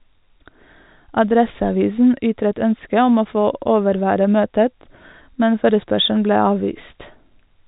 Adresseavisen ytret ønske om å få overvære møtet, men forespørselen ble avvist.